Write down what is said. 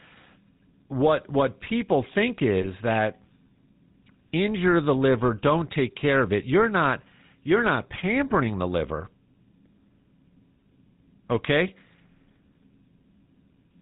what, what people think is that injure the liver, don't take care of it. You're not you're not pampering the liver. Okay?